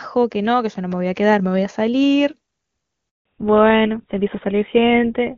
ajo, que no, que yo no me voy a quedar, me voy a salir. Bueno, se empieza a salir gente,